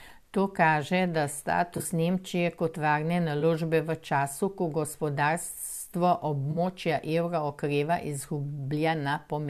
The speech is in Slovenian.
To kaže, da status Nemčije kot varne naložbe v času, ko gospodarstvo območja evra okreva, izgublja na